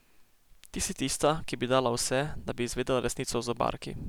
Ti si tista, ki bi dala vse, da bi izvedela resnico o zobarki.